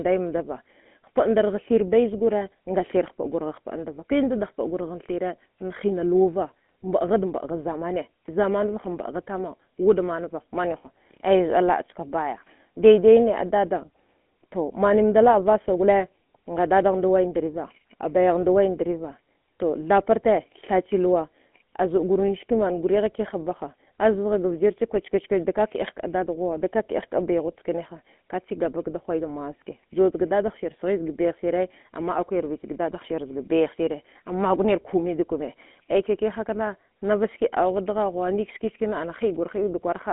day mandva, hapandvgha thire baya zugure nga thire he hap gur hapavel mandva ki za manda de hapand gurgle thire an hina luwa va, mbad gha da mbdgha zamani, zaman vaha mbadghi tama, wde manva maniv ha ai za'a la'a chka baya, dai, dai ne a dade to, mani manda la'e vassa nga dadghamanda de way ndr wayira, a baye ghamamd da way ndr wayva de thaparte a thachi luwa a zegure nich la'a aze guvu ni ch sku man guri ghe? Kiha ba ha, kuch-kuch he de k'digh k'da dad ghewa ha de k'dighe k'da baye ghewa n chikine ha ka'e chigaba de juwa da man ske juwa chafa dad he shire zga baye ghe shire a ma akwi rive chaga dad ghesire ze bayeghe shire a maguw ne ske komai da komai ai ka'a kiha k'na ne va ske augha deghu ghuwa, ne va ske, ske hi e gur, hia wde ha'a